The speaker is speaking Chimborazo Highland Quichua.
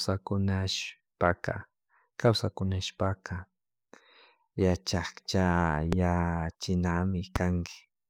kawsakunashpaka kawsakunashpaka yachakcha yachamami kanki